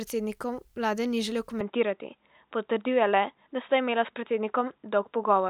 predsednikom vlade ni želel komentirati, potrdil je le, da sta imela s predsednikom dolg pogovor.